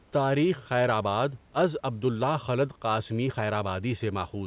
تاریخ خیرآباد از عبد اللہ خٓلد قاسمی خیرآبادی سے ماخوذ